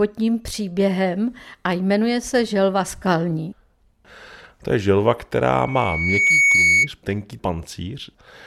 životním příběhem a jmenuje se želva skalní. To je želva, která má měkký krunýř, tenký pancíř,